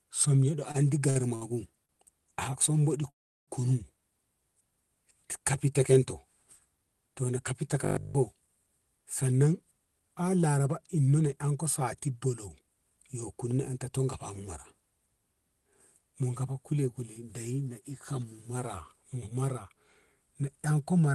Som yoɗo andi garma bu ah somboɗi kunu kafi tekento to ne kafi takato sannan ah laraba inno anko sati bolo yo kunu na anto tango fa amu mara mun kam fa kule kule deyyi kam mu mara mu mara mu emko mara